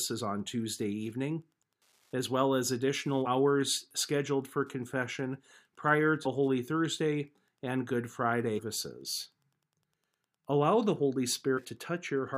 is on Tuesday evening, as well as additional hours scheduled for confession prior to the Holy Thursday and Good Friday services. Allow the Holy Spirit to touch your